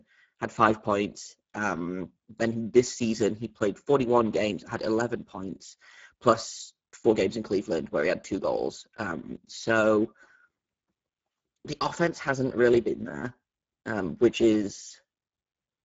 had five points. Um, then this season he played 41 games, had 11 points, plus four games in Cleveland where he had two goals. Um, so the offense hasn't really been there, um, which is